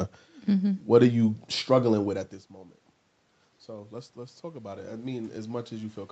Mm-hmm. What are you struggling with at this moment? So let's let's talk about it. I mean, as much as you feel comfortable.